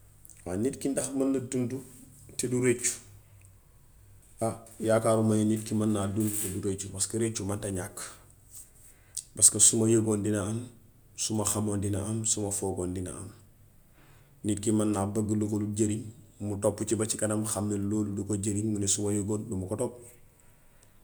Waaw nit ki ndax man na dundu te du réccu yaakaaruma nit man naa dundu te du réccu paska réccu mënta ñàkk paska su ma yëgoon dina am su ma xamoon dina am, su ma foogoon dina am. Nit ki man naa bëgg lu ko dul jariñ mu topp ci ba ci kanam xam ni loolu du ko jariñ mu ni su ma yëgoon duma ko topp.